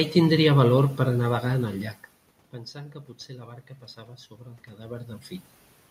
Mai tindria valor per a navegar en el llac, pensant que potser la barca passava sobre el cadàver del fill.